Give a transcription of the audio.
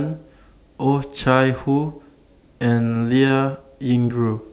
Oh Chai Hoo and Liao Yingru